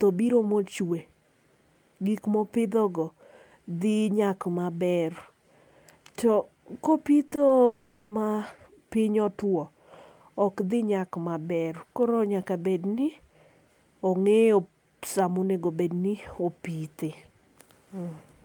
obiro ma ochwe gik ma opidho go dhi nyak ma ber. To ko opitho ma piny otwo ok dhi nyak ma ber koro nyaka obed ni ong'eyo saa ma onego bed ni opithe.